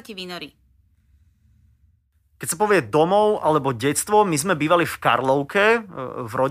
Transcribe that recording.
ti vynorí? Keď sa povie domov alebo detstvo, my sme bývali v Karlovke, e, v